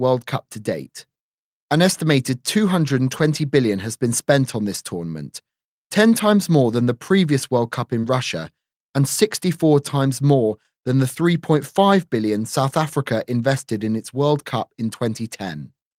World Cup to date. An estimated 220 billion has been spent on this tournament, 10 times more than the previous World Cup in Russia and 64 times more than the 3.5 billion South Africa invested in its World Cup in 2010.